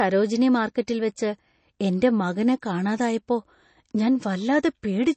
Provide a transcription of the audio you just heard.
സരോജിനി മാർക്കറ്റിൽ വച്ച് എന്‍റെ മകനെ കാണാതായപ്പോ ഞാൻ വല്ലാതെ പേടിച്ചുപോയി